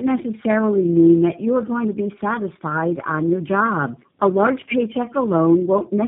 necessarily mean that you are going to be satisfied on your job. A large paycheck alone won't